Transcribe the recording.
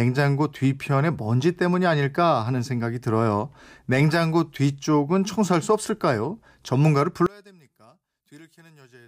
냉장고 뒤편에 먼지 때문이 아닐까 하는 생각이 들어요. 냉장고 뒤쪽은 청소할 수 없을까요? 전문가를 불러야 됩니까? 뒤를 캐는